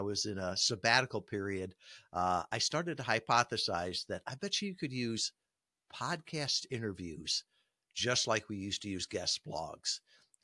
was in a sabbatical period, uh, I started to hypothesize that I bet you could use podcast interviews just like we used to use guest blogs.